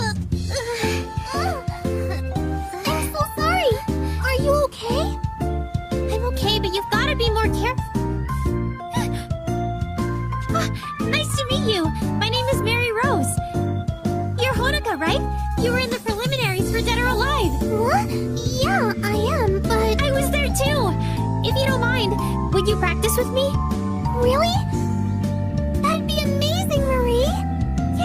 I'm so sorry! Are you okay? I'm okay, but you've gotta be more careful. You were in the preliminaries for Dead or Alive. What? Yeah, I am, but... I was there too! If you don't mind, would you practice with me? Really? That'd be amazing, Marie!